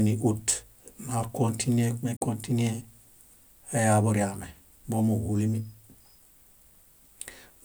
níut nákõtine eyaḃuriame bómuhulimi.